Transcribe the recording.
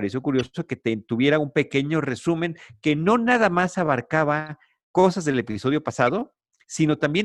pareció curioso que tuviera un pequeño resumen que no nada más abarcaba cosas del episodio pasado, sino también